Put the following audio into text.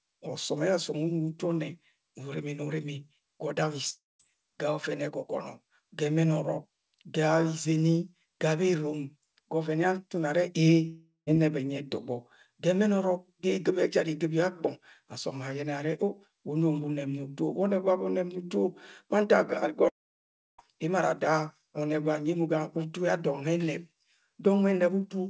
ọsọm ẹjara. Ọsọm wẹ unugo utu ọnnẹ urimini urimi ga ọdak iss ga ọvẹn ẹgọgọnọ, ga ẹmẹn ọrọk, ga iseni, ga bẹ erom ga ọvẹn atun arẹ ee eneb ẹnyi ẹtọgbọ. Ga ẹmẹn ọrọk, ga en̵ib ẹjara eg̵ib yẹ akpọng asọm ma ayẹnẹ arẹ wẹ onurom gwọ unẹbni utu o! Ma ntak ga ara ada ọnẹgwa anyi emo ga utu yẹ dọng nwẹ ẹnẹb. Dọng nwẹ ẹnẹb utu